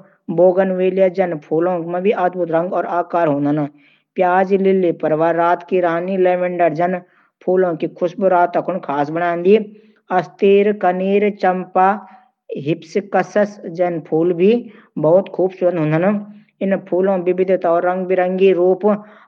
बोगनवेलिया जैसे फूलों के अद्भुत रंग और आकार होते हैं। प्याज (लिली परिवार), रात की रानी, और लवेंडर जैसे फूलों की खुशबू रात को और भी खास बना देती है। अस्तेर, कनेर, चंपा, और हिबिस्कस जैसे फूल भी बहुत खूबसूरत होते हैं। इन फूलों की विविधता और रंग-बिरंगे रूप